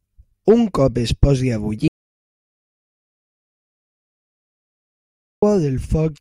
Un cop es posi a bullir, del foc